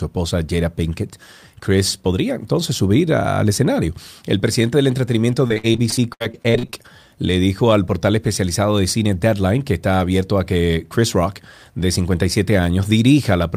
esposa Jada Pinkett. Chris podría entonces subir al escenario. El presidente del entretenimiento de ABC, Craig Eric, le dijo al portal especializado de cine Deadline que está abierto a que Chris Rock, de 57 años, dirija la